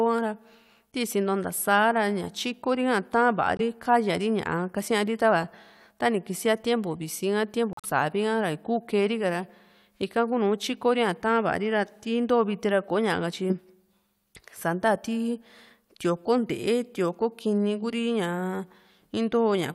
ha ra ti isinto ntaa saara ña tyikori´a ta va´a ri ka´ya ri ñaa kasíari tava tani kisia tiempu visi ka tiempu savi ha ka nii kuu keeri ka ra ika kuunu tyiko ri´a taan va´a ri ra ti into viti ra koña ka tyi sa´nta ti tío´kmo ntee tío´ko kini Kuri ñaa into